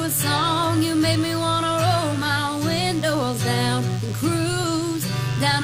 a song, you made me wanna roll my windows down and cruise down